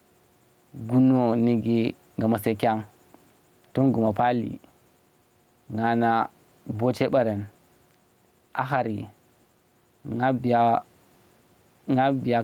guno nuge nga masak tun guma pali nga na bote ɓa a khari nga biya, nga biya